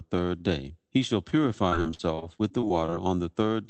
third day. He shall purify himself with the water on the third